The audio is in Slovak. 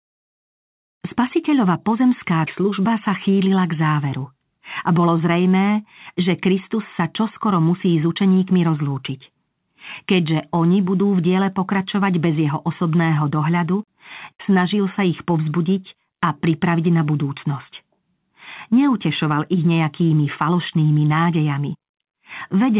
Spasiteľová pozemská služba sa chýlila k záveru. A bolo zrejmé, že Kristus sa čoskoro musí s učeníkmi rozlúčiť. Keďže oni budú v diele pokračovať bez jeho osobného dohľadu, snažil sa ich povzbudiť a pripraviť na budúcnosť. Neutešoval ich nejakými falošnými nádejami. Vedel,